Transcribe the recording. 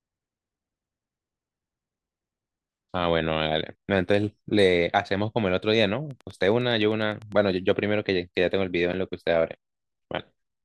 Ah, bueno, hágale. No, Entonces le hacemos como el otro día, ¿no? Usted una, yo una. Bueno, yo, yo primero que, ya que ya tengo el video en lo que usted abre. Bueno,